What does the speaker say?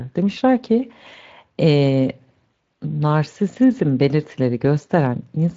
Demişler ki ee, narsisizm belirtileri gösteren